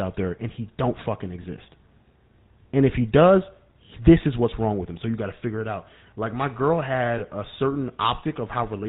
out there and he don't fucking exist. And if he does, this is what's wrong with him. So you got to figure it out. Like my girl had a certain optic of how